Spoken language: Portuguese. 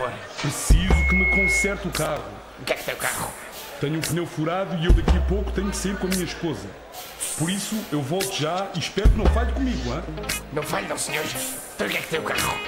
Preciso que me conserte o carro. O que é que tem o carro? Tenho um pneu furado e eu daqui a pouco tenho que sair com a minha esposa. Por isso, eu volto já e espero que não falhe comigo, hã? Não falhe não, senhor. Então o que é que tem o carro?